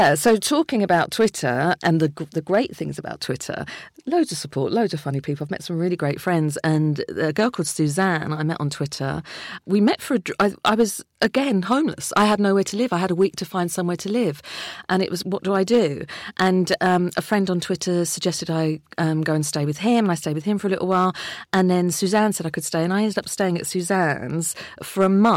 So talking about Twitter and the, the great things about Twitter loads of support, loads of funny people. I've met some really great friends, and a girl called Suzanne I met on Twitter. We met for a. I, I was again homeless. I had nowhere to live. I had a week to find somewhere to live, and it was what do I do? And um, a friend on Twitter suggested I um, go and stay with him, and I stayed with him for a little while. And then Suzanne said I could stay, and I ended up staying at Suzanne's for a